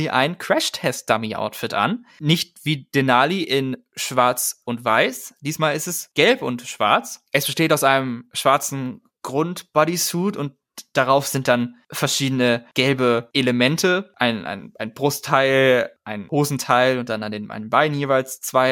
sie ein Crash-Test-Dummy-Outfit an. Nicht wie Denali in schwarz und weiß. Diesmal ist es gelb und schwarz. Es besteht aus einem schwarzen Grund-Bodysuit und darauf sind dann verschiedene gelbe Elemente, ein, ein, ein Brustteil, ein Hosenteil und dann an den an Beinen jeweils zwei,